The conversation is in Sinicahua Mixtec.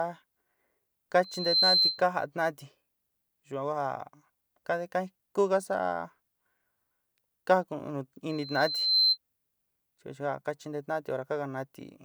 kachindentanti ka'já ta'ánti yojá kadeka iin kuga xa'a ka'a ju'un ini ta'ati che ya'a kachidetanti hora a na'áti